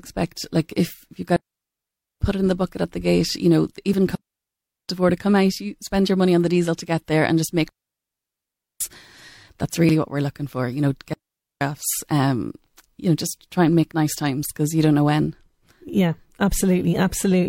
expect like if you've got put it in the bucket at the gate. You know, even come afford to come out, you spend your money on the diesel to get there and just make that's really what we're looking for. You know, get photographs. Um, you know, just try and make nice times because you don't know when. Yeah, Absolutely, absolutely,